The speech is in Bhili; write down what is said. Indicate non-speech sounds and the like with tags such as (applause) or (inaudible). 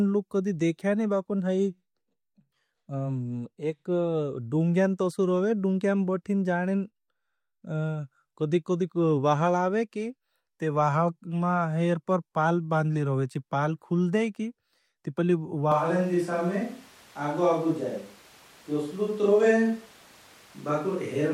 लुग कदी देखया नहीं, बाकुन है (hesitation) एक डुंग्यां तोसी रोवे। डुंग्यां बठें जानें कदी कदी वहाल आवे की, ते वहाल मां हेर पर पाल बांदली रोवेची, पाल खुल देखी। ते पहली वहालें दिशामें आग आ जाये, तोसली रोवे, बाकुन हेर